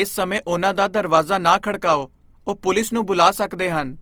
ਇਸ ਸਮੇਂ ਉਨ੍ਹਾਂ ਦਾ ਦਰਵਾਜ਼ਾ ਨਾ ਖੜਕਾਓ। ਉਹ ਪੁਲਿਸ ਨੂੰ ਬੁਲਾ ਸਕਦੇ ਹਨ।